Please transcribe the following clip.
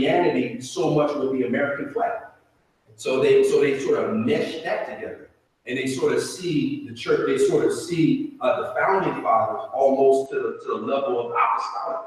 Christianity so much with the American flag. So they, so they sort of mesh that together and they sort of see the church, they sort of see uh, the founding fathers almost to the, to the level of apostolic